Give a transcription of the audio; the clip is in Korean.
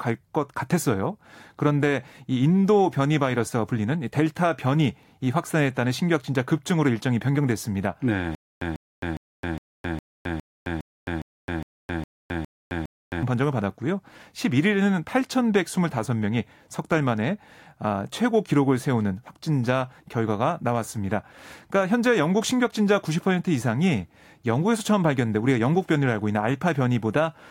갈 것 같았어요. 그런데 이 인도 변이 바이러스가 불리는 델타 변이 이 확산했다는 신규 확진자 급증으로 일정이 변경됐습니다. 네. 판정을 받았고요. 11일에는 8,125명이 석 달 만에 아, 최고 기록을 세우는 확진자 결과가 나왔습니다. 그러니까 현재 영국 신격진자 90% 이상이 영국에서 처음 발견된 우리가 영국 변이를 알고 있는 알파 변이보다